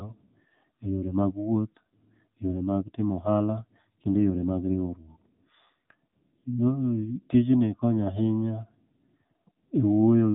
e yore mag wuoth,e yore mag timo ohala kendo e yore mag riwruok. Tijni konyo ahinya e wuoyo